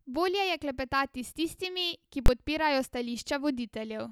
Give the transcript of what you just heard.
Bolje je klepetati s tistimi, ki podpirajo stališča voditeljev.